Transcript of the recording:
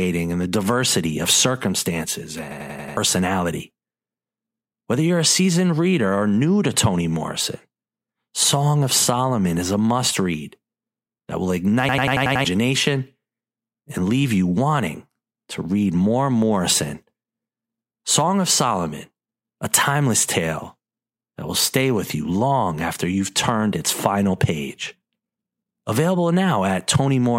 in the diversity of circumstances and personality. Whether you're a seasoned reader or new to Toni Morrison, Song of Solomon is a must read that will ignite imagination and leave you wanting to read more Morrison. Song of Solomon, a timeless tale that will stay with you long after you've turned its final page. Available now at